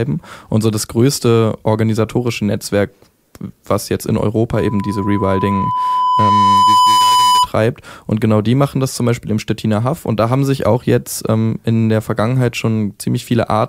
Und so das größte organisatorische Netzwerk was jetzt in Europa eben diese Rewilding, ähm, dieses Rewilding betreibt. Und genau die machen das zum Beispiel im Stettiner Haff. Und da haben sich auch jetzt ähm, in der Vergangenheit schon ziemlich viele